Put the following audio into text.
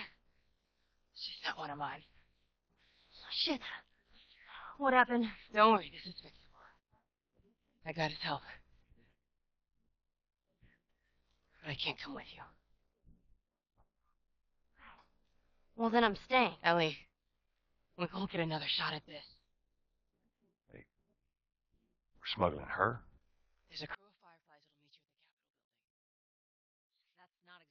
She's not one of mine. Shit. What happened? Don't worry, this is fixable. I got his help. But I can't come with you. Well, then I'm staying. Ellie, we will get another shot at this. Hey, we're smuggling her? There's a crew of Fireflies that'll meet you at the Capitol building. That's not